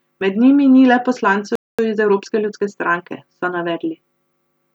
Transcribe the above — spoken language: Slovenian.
Med njimi ni le poslancev iz Evropske ljudske stranke, so navedli.